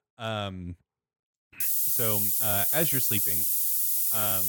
Um, so uh, as you're sleeping, um,